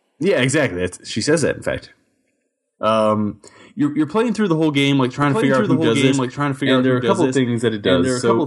Yeah, exactly. That's, she says that in fact. Um you're you're playing through the whole game like trying to figure out who does this and there are a couple of things that it does. So